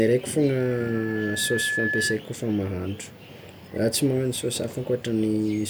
araiky fôgna saosy fampiasako kôfa mahandro, tsy magnagno saosy hafa ankoatran'ny